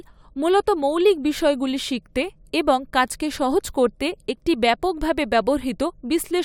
মূলত মৌলিক বিষয়গুলি শিখতে এবং কাজকে সহজ করতে একটি ব্যাপকভাবে ব্যবহৃত বিশ্লেষণ